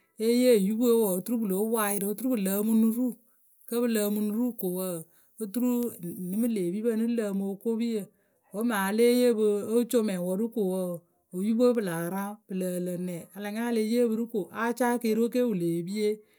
Eyee oyupǝ we wǝǝ, oturu pǝ lóo poŋ ayɩrɩ oturu pǝ lǝǝmɨ nuru, kǝ́ pǝ lǝǝmɨ nuru ko wǝǝ, oturu ŋnɨ mɨ lê pipǝ nɨ lǝǝmɨ okopiyǝ. Wǝ́ mɨŋ a lée yee pǝ o co mɛŋwǝ rǝ ko wǝǝ, oyupǝ we pǝ laa raŋ pǝ lǝǝ lǝ nɛ a la nya e le yee pǝ rǝ ko a caa keeriwe ke wǝ lee pie